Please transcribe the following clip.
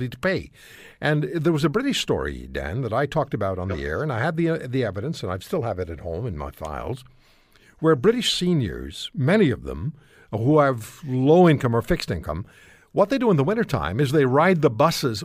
to pay. And there was a British story, Dan, that I talked about on yep. the air, and I had the, the evidence, and I still have it at home in my files, where British seniors, many of them who have low income or fixed income, what they do in the wintertime is they ride the buses